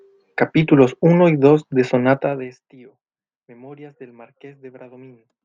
capítulos uno y dos de Sonata de Estío, Memorias del Marqués de Bradomín.